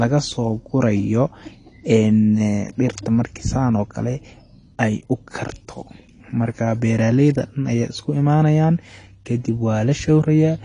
lagasoo gurayodhirta marki saan oo kale ay u karto ,markaa beeralayada dhan ayaa isku imanayaaan kadib waa la showrayaa